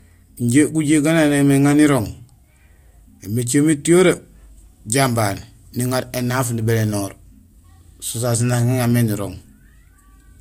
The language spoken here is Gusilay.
Injé gujéék gan noomé négaar nirooŋ; éméjéhoom étiyoree jambaal, niŋaar énaaf nibélénoor; so sasu saan nak iŋamé nirooŋ.